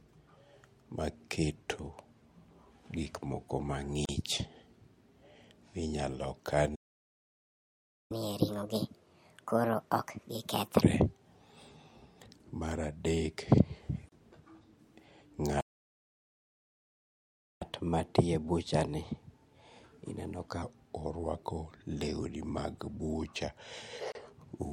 maketo gik moko mang'ich minyalo kanie ring'ogi koro ok gikethre, mar adek ng'at ma tiyo e buchani ineni ka orwako lewni mag bucha